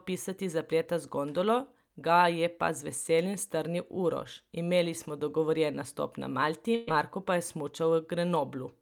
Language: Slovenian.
opisati zapleta z gondolo, ga je pa z veseljem strnil Uroš: 'Imeli smo dogovorjen nastop na Malti, Marko pa je smučal v Grenoblu.